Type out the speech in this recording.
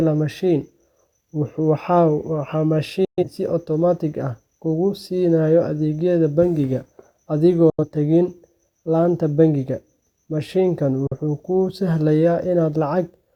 Teller Machine, waa mishiin si otomaatig ah kuu siiya adeegyo bangi adigoon tagin laanta bangiga. Mishiinkan wuxuu kuu sahlayaa inaad lacag